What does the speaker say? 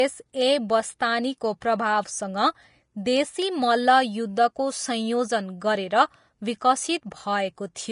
ए बस्तानीको प्रभावसँग देशी मल्ल युद्धको संयोजन गरेर विकसित भएको